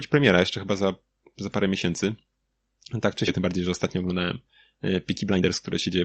być premiera, jeszcze chyba za, za parę miesięcy. Tak czy tym bardziej, że ostatnio oglądałem y, Peaky Blinders, które się dzieje,